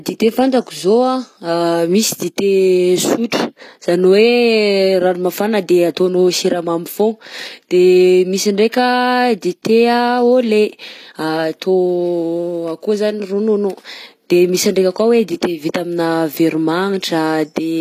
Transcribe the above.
dite fantako izao anh misy dite sotra zany hoe rano mafana de atanao siramamy foagna, de misy ndraika dite a au lait atao akao zany ronono, de misy ndraiky koà hoe dite vita aminà veromagnitra de